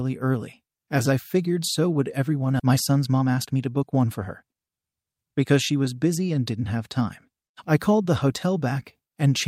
early, as I figured so would everyone My son's mom asked me to book one for her because she was busy and didn't have time. I called the hotel back and